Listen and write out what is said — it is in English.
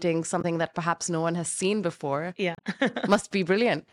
something that perhaps no one has seen before yeah must be brilliant